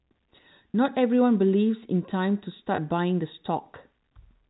not everyone believes in time to start buying the stock